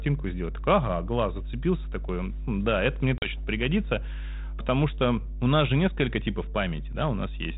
картинку сделать, так, ага, глаз зацепился такой, да, это мне точно пригодится. Потому что у нас же несколько типов памяти, да, у нас есть